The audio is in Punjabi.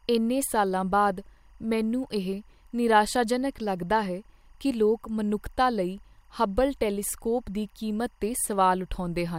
ਇੰਨੇ ਸਾਲਾਂ ਬਾਅਦ, ਮੈਨੂੰ ਇਹ ਨਿਰਾਸ਼ਾਜਨਕ ਲੱਗਦਾ ਹੈ ਕੀ ਲੋਕ ਮਨੁੱਖਤਾ ਲਈ ਹਬਲ ਟੈਲੀਸਕੋਪ ਦੀ ਕੀਮਤ 'ਤੇ ਸਵਾਲ ਉਠਾਉਂਦੇ ਹਨ।